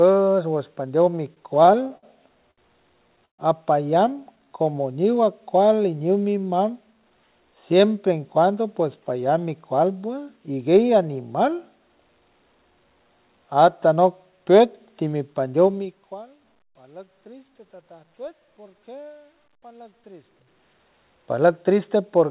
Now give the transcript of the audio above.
wakush, wush pandiem mi kual, apayam como ñiw akual y ñiw ni mam, siempre en cuando ps payam mi kual pue iguey animal at anop püet, timi pandiow mi kual, pajlock triste tataj püet porque pajlack triste, pajlack triste porque